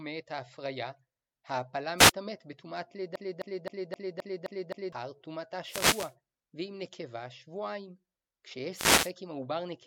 מעת ההפריה, ההפלה מטמאת בטומאת לידה. זכר, טומאתה שבוע, ואם נקבה, שבועיים. כשיש ספק אם העובר